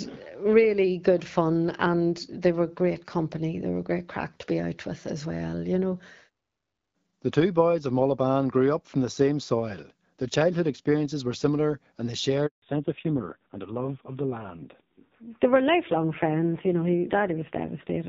really good fun and they were great company. They were great crack to be out with as well, you know. The two boys of Mullaghbawn grew up from the same soil. Their childhood experiences were similar and they shared sense of humour and a love of the land they were lifelong friends. You know, he daddy was devastated